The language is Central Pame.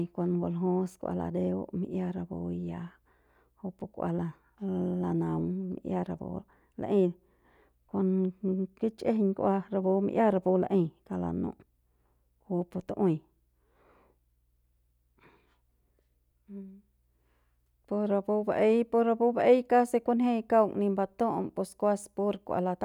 kon nguljus kua ladeu mi'ia rapu ya kujupu kua la lanaung mi'ia rapu laei kon kon kich'ijiñ kua rapu mi'ira rapu laei kauk lanu'u kup pu tu'uei pu rapu baei pu rapu baei kasi kunji kaung ni mbatu'um pus kuas pur kua